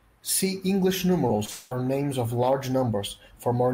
See English numerals or names of large numbers for more